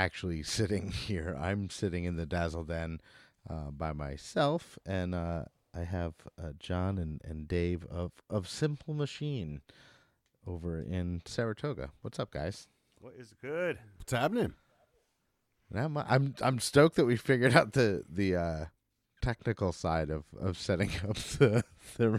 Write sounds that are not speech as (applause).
actually (laughs) sitting here i'm sitting in the dazzle den uh, by myself and uh, i have uh, john and, and dave of, of simple machine over in saratoga what's up guys what is good what's happening I'm, I'm i'm stoked that we figured out the the uh, technical side of of setting up (laughs) the the